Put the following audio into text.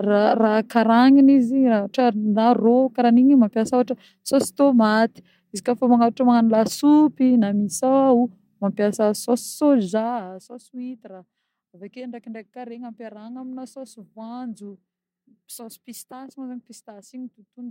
rô karan'igny mampiasa sôsy tômaty, izy koà fa magnano ohatra magnano lasopy, misao mampiasa sôsy soja, sôsy huître avy ake ndrekindreky koà regny amperahana amina sôsy voanjo sôsy pistasy moa pistasy igny totona